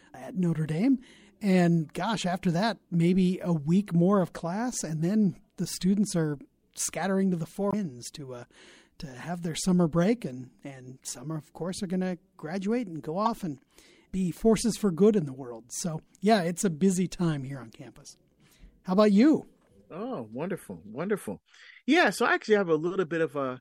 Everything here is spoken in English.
at Notre Dame. And gosh, after that, maybe a week more of class, and then the students are scattering to the four winds to uh, to have their summer break, and and some, of course, are going to graduate and go off and be forces for good in the world. So yeah, it's a busy time here on campus. How about you? Oh, wonderful, wonderful. Yeah, so I actually have a little bit of a,